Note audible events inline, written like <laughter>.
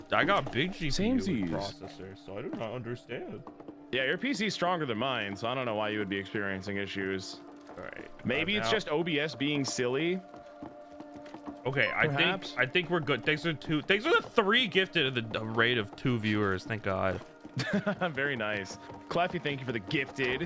I got big GPU processor, so I do not understand. Yeah, your PC is stronger than mine, so I don't know why you would be experiencing issues. All right. Maybe uh, it's just OBS being silly. Okay, Perhaps. I think I think we're good. Thanks for two. Thanks for the three gifted at the rate of two viewers. Thank God. <laughs> Very nice. Cleffy, thank you for the gifted.